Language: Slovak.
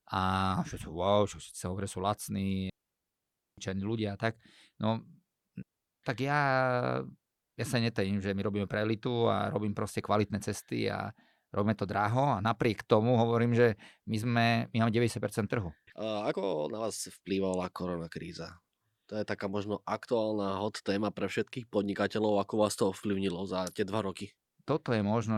a všetci, wow, všetci sa hovorí, sú lacní obyčajní ľudia a tak. No, tak ja, ja sa netajím, že my robíme pre elitu a robím proste kvalitné cesty a robíme to draho a napriek tomu hovorím, že my, sme, my máme 90% trhu. A ako na vás vplývala koronakríza? To je taká možno aktuálna hot téma pre všetkých podnikateľov, ako vás to ovplyvnilo za tie dva roky toto je možno,